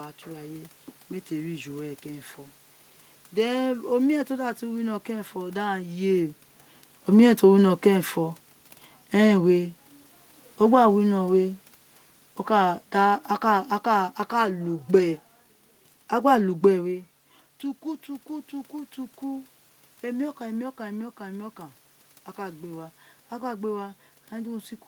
ra to ra yiwe mẹ́e té ri juwẹrẹ kẹrẹnfọ then omirẹn ti o datu wino kẹrẹnfọ di eghan yéè omiren ti o wino kẹrẹnfọ ẹrẹn wé o gba wino wé oká da a a a ka lu gbéè a gba lu gbéè wé ti uku ti uku ti uku emi ọkan emi ọkan a ka gbéè wa a gba gbéè wà a gin di won si ku wé